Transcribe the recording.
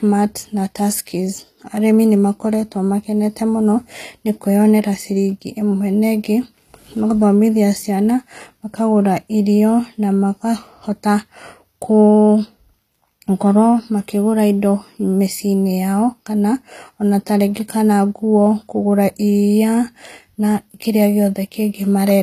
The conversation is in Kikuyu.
Quickmart na Tuskeys. Arĩmi nĩ makoretwo makĩnete mũno nĩ kwĩyonera ciringi ĩmwe na ĩngĩ cia gũthomithia ciana, makagũra irio na makahota gũkorwo makĩgũra indo mĩciĩ yao ona ta rĩngĩ nguo, kũgũra iria na kĩrĩa kĩngĩ marenda.